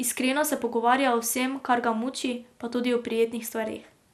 Iskreno se pogovarja o vsem, kar ga muči, pa tudi o prijetnih stvareh.